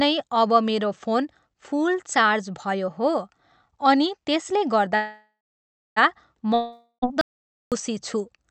नै अब मेरो फोन फुल चार्ज भयो हो अनि त्यसले गर्दा एकदमै खुसी छु